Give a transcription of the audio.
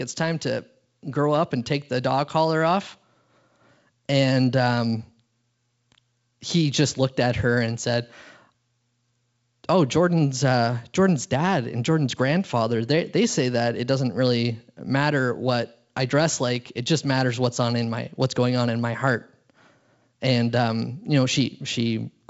it's time to grow up and take the dog collar off. And um, he just looked at her and said, "Oh, Jordan's uh, Jordan's dad and Jordan's grandfather. They they say that it doesn't really matter what I dress like. It just matters what's on in my what's going on in my heart." And um, you know, she she